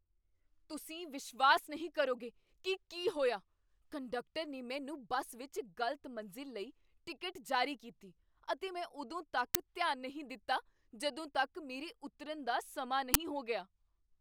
ਤੁਸੀਂ ਵਿਸ਼ਵਾਸ ਨਹੀਂ ਕਰੋਗੇ ਕੀ ਕੀ ਹੋਇਆ! ਕੰਡਕਟਰ ਨੇ ਮੈਨੂੰ ਬੱਸ ਵਿੱਚ ਗ਼ਲਤ ਮੰਜ਼ਿਲ ਲਈ ਟਿਕਟ ਜਾਰੀ ਕੀਤੀ, ਅਤੇ ਮੈਂ ਉਦੋਂ ਤੱਕ ਧਿਆਨ ਨਹੀਂ ਦਿੱਤਾ ਜਦੋਂ ਤੱਕ ਮੇਰੇ ਉਤਰਨ ਦਾ ਸਮਾਂ ਨਹੀਂ ਹੋ ਗਿਆ!